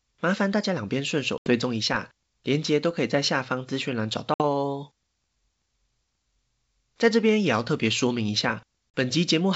麻烦大家两边顺手追踪一下，连接都可以在下方资讯栏找到哦。在这边也要特别说明一下，本集节目